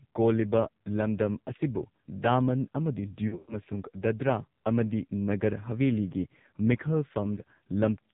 ꯀꯣꯜꯂꯤꯕ ꯂꯝꯗꯝ ꯑꯁꯤꯕꯨ ꯗꯃꯟ ꯑꯃꯗꯤ ꯗꯤꯎ ꯑꯃꯁꯨꯡ ꯗꯥꯗ꯭ꯔꯥ ꯑꯃꯗꯤ ꯅꯒꯔ ꯍꯥꯕꯦꯂꯤꯒꯤ ꯃꯤꯈꯜꯐꯝ